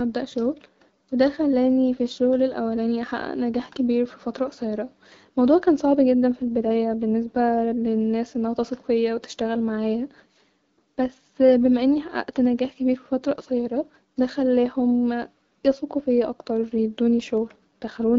ابدء الشغل-ودا خلاني في الشغل الولاني -احقق نجاح كبير فى فتره قصيره-الموضع كان صعب جدا فى البدايه-بالنسبه للناس انها تثق فيا وتتشغل معايا بس- بما اني حققت نجاح كبير في فتره قصيره- دا خلاهم يثقو فيا اكتر-يدونى شغل-يدخلوني